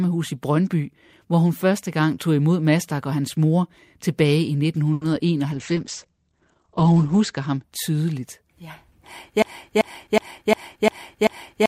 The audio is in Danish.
hus i Brøndby, hvor hun første gang tog imod Mastak og hans mor tilbage i 1991. Og hun husker ham tydeligt. Ja. ja, fem